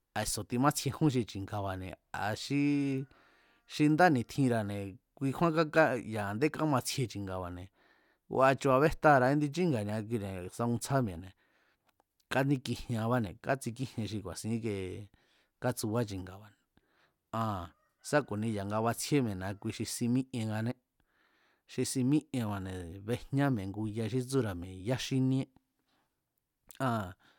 A̱ eso̱ timatsjiejún xi chi̱nga̱ba̱ne̱ a̱ xi ndá ni̱tjinra̱ne̱ kuikjúán káká ya̱ a̱ndé kámatsjie chi̱nga̱ba̱ne̱ ngu a̱chu̱ bejtaa̱ra̱ ndi chínga̱ba̱ ni̱a kuine̱ ya̱ sakuntsjá mi̱e̱ ni̱síkui, káníkijiean báne̱ kátsikíjien xi ku̱a̱sin íkie kátsubá chi̱nga̱ba̱ne̱ aa̱n sá ku̱ni ya̱nga batsjíé mi̱e̱ ni̱a xi si mík'ieanné xi si mík'ienba̱ne̱ bejña mi̱e̱ ngu ya xí tsúra̱mi̱e̱ yá xíníé aa̱n